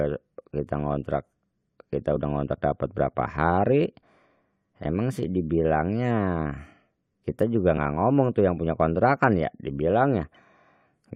kita ngontrak kita udah ngontrak dapet berapa hari emang sih dibilangnya kita juga enggak ngomong tuh yang punya kontrakan ya dibilangnya